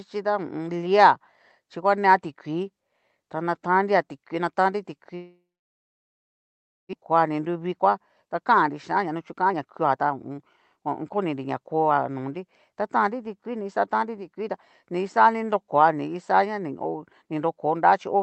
ta lia, hí kua nea tikuii ta na tanria tikuii na tanri tikuii nrokoa ni nru vikoa, ta kan xhían ña a chu kan na kuea ta ho o on. koninri ña koa nonri ta tannri tikuii ni kixa tannri rikuii tá ni kixá ni nrokoa ni kixaña na ho ni nroko nra chí ho